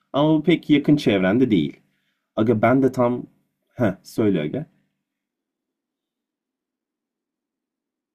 Ama bu pek yakın çevrende değil. Aga ben de tam... Heh, söyle aga.